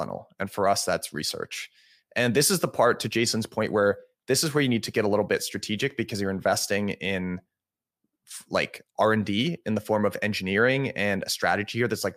funnel. And for us, that's research. And this is the part to Jason's point where this is where you need to get a little bit strategic because you're investing in like r&d in the form of engineering and a strategy here that's like